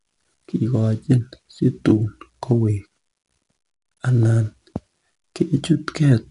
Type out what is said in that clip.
kikachin si tun koweek anan kechutgei